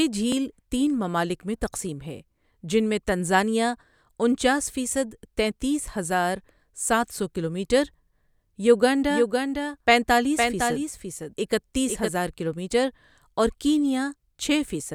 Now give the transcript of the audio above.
جھیل تین ممالک میں تقسیم ہے جن میں تنزانیہ انچاس فیصد تینتیس ہزار سات سو کلومیٹر ، یوگنڈا پینتالیس فیصد اکتیس ہزار کلومیٹر اور کینیا چھ فیصد